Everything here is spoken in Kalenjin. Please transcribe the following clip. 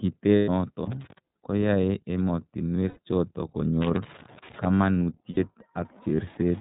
"Nekitenoto koyae emotinwechoto konyor kamanutiet ak cherset'